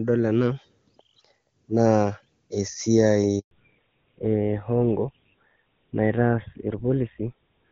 ena naa esiai e hongo naitaas irpolisi